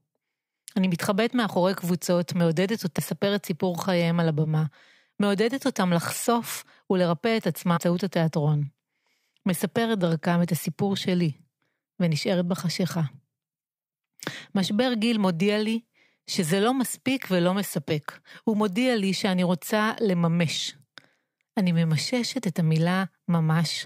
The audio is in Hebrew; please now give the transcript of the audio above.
אני מתחבאת מאחורי קבוצות, מעודדת אותם לספר את סיפור חייהם על הבמה, מעודדת אותם לחשוף ולרפא את עצמם באמצעות התיאטרון. מספרת דרכם את הסיפור שלי, ונשארת בחשיכה. משבר גיל מודיע לי שזה לא מספיק ולא מספק. הוא מודיע לי שאני רוצה לממש. אני ממששת את המילה ממש,